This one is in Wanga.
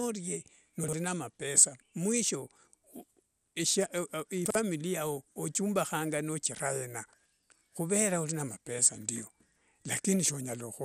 orie noli na mapesa, mwisho ifamily yao ochumbakhanga nochira ena. Khuvera oli na mapesa ndio, lakini sonyala